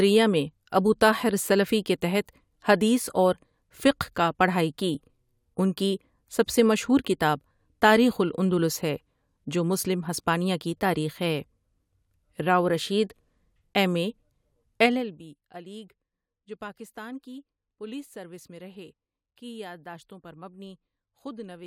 میں ابو طاہر السلفی کے تحت حدیث اور فقہ کا پؕرھائی کی ان کی سب سے مشہور کتاب تاریخ الاندلس ہے جو مسلم ہسپانیہ کی تاریخ ہے Rao Rashid, M A, L L B Alig جو پاکستان کی پولیس سروس میں رہے، کی یاداشتوں پر مبنی خودنوشت